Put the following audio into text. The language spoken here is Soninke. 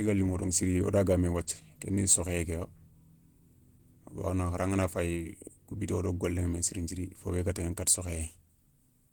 ga liηo daηa siri wo da gamé wathia ké ni sokhoyé ké ya, bawona hara ngana fayi kou bito wo do goléηa mé siri nthiri fo bé ga taηana katta sokhoyé,